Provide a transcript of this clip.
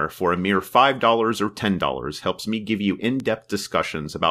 for a mere $5 or $10 helps me give you in-depth discussions about